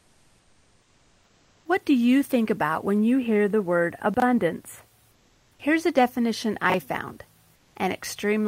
What do you think about when you hear the word abundance? Here's a definition I found an extremely